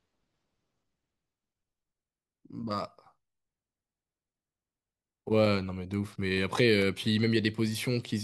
bah ouais non mais de ouf mais après euh, puis même il y a des positions qui